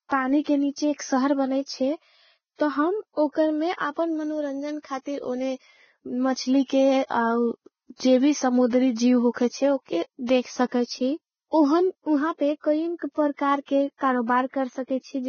पानी के नीचे एक सहर बनाईच्छे। तो हम उकर में आपन मनूरंजन खातीर उन्हे। मछली के जेवी समोधरी जीव होकेछे उके देख। सकेछी उहाँ उहाँ पे कईन परकार के कारोबार। कर सकेछी